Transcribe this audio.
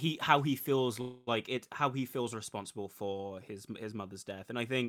he how he feels like it how he feels responsible for his his mother's death and i think